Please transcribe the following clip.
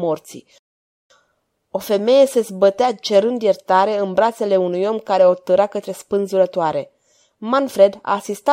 morții, o femeie se zbătea cerând iertare în brațele unui om care o târa către spânzurătoare. Manfred a asistat